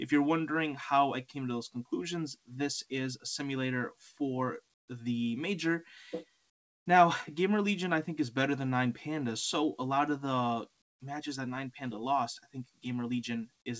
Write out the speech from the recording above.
If you're wondering how I came to those conclusions, this is a simulator for the major. Now, Gamer Legion I think is better than Nine Pandas, so a lot of the matches that Nine Panda lost, I think Gamer Legion is